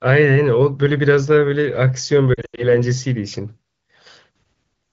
Aynen aynen. O böyle biraz daha böyle aksiyon böyle eğlencesiydi için.